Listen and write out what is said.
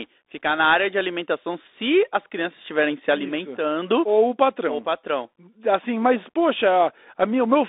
ficar na área de alimentação se as crianças estiverem se alimentando. Isso. Ou o patrão. Ou o patrão. Assim, mas poxa, a minha, o meu